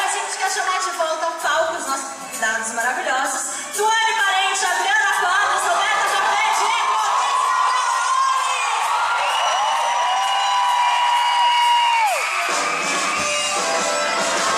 a gente quer chamar de volta.